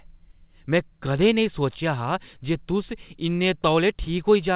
! में कदें नेईं सोचेआ हा जे तुस इन्ने तौले ठीक होई